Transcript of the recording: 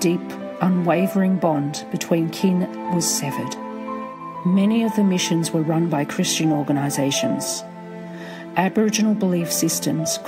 deep, unwavering bond between kin was severed. Many of the missions were run by Christian organisations. Aboriginal belief systems,